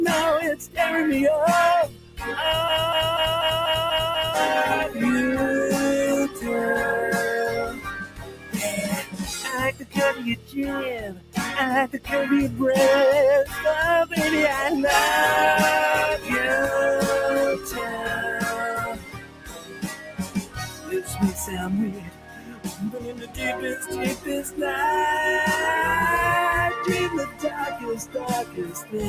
go your gym. I like the curve of your breath. Oh, baby, I love your town. This may sound weird, but in the deepest, deepest night, dream the dark.